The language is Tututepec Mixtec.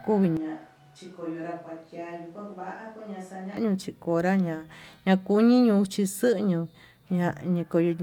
xachuña'a xhikonro ya'a kuachayu kue va'a ñakunra ña'a xañaño chikora ña'a ñakuñi ño'o chi xuño'o chaniko